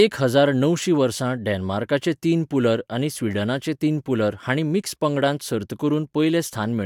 एक हजार णवशी वर्सा डेन्मार्काचे तीन पुलर आनी स्वीडनाचे तीन पुलर हांणी मिक्स पंगडांत सर्त करून पयलें स्थान